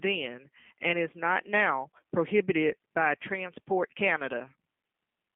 then, and is not now, prohibited by Transport Canada.